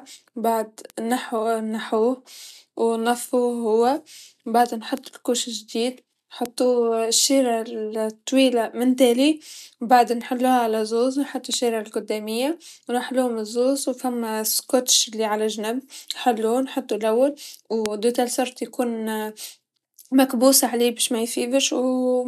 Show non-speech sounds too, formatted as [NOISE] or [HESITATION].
بعد نحو نحوه و نظفوه هو، بعد نحط الكوش جديد نحطو الشيرا الطويله مالتالي بعد نحلوها على زوز، نحط الشيرا القداميه و رحلوهم لزوز و فما سكوتش لعلى جنب، نحلوه نحطو لول و [UNINTELLIGIBLE] يكون [HESITATION] مكبوس عليه باش ميفيبرش و